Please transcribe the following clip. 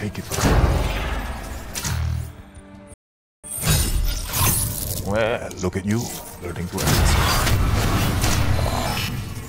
take it. Well, look at you, learning to exercise.